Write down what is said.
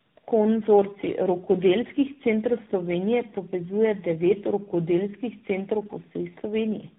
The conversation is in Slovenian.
Konzorcij rokodelskih centrov Slovenije povezuje devet rokodelskih centrov po vsej Sloveniji.